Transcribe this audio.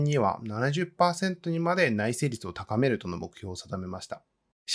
には70%にまで内製率を高めるとの目標を定めました。し